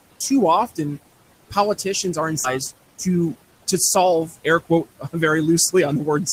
too often, politicians are incentivized to to solve air quote very loosely on the word